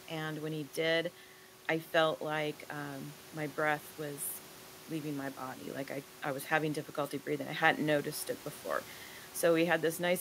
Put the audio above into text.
And when he did, I felt like um, my breath was leaving my body. Like I, I was having difficulty breathing. I hadn't noticed it before. So we had this nice